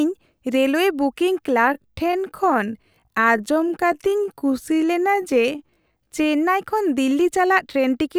railway booking clerk ᱴᱷᱮᱱ ᱠᱷᱚᱱ ᱟᱸᱡᱚᱢ ᱠᱟᱛᱮᱧ ᱠᱩᱥᱤ ᱞᱮᱱᱟ ᱡᱮ ᱪᱮᱱᱱᱟᱭ ᱠᱷᱚᱱ ᱫᱤᱞᱞᱤ ᱪᱟᱞᱟᱜ ᱴᱨᱮᱱ ᱴᱤᱠᱤᱴ